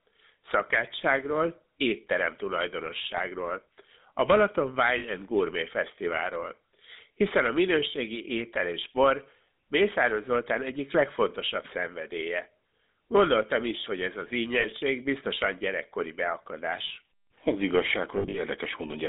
szakácságról, étterem tulajdonosságról. A Balaton Wine and Gourmet Fesztiválról. Hiszen a minőségi étel és bor Mészáros Zoltán egyik legfontosabb szenvedélye. Gondoltam is, hogy ez az ínyenség biztosan gyerekkori beakadás. Az igazság, hogy érdekes módon